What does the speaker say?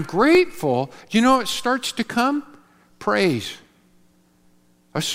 grateful, you know it starts to come? Praise, a